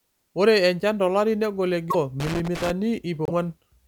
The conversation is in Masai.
Ore enchan tolari negol egiroo milimitani iip ong'uan.